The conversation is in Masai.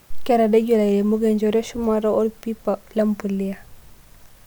Keitoduaya ilairemok enchoto eshumata orpipa lempulia.